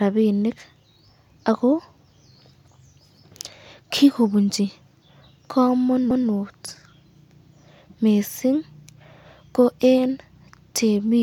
rapinik ako kikobunchi kamanut mising ,ko eng temik